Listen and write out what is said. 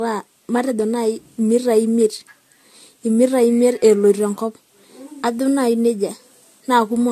metaa matejo naaji imitai imiet, imitai imiet eloito enkop, ajo naaji nejia, kake